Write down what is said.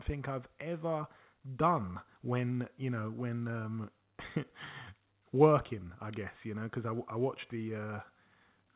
think I've ever done when you know when um, working. I guess you know because I, I watched the. Uh,